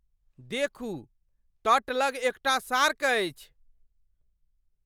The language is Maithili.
देखू! तट लग एकटा शार्क अछि!